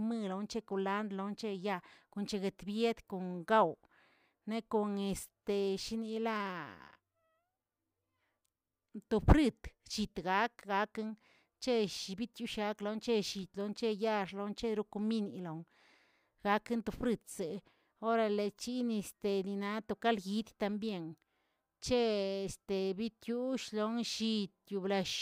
limaən lonche kulandr lonche yaa kweenche beguet bye kon gawꞌ, ne kon este shin ilaꞌa to fruit llit gak gak, chell shibitunshakln chell chitlon chell che yaax lon chero cumin lon zakeꞌn to friutzez, orale chiniste naꞌ to kald yit también che este bityux lon llit yublallyo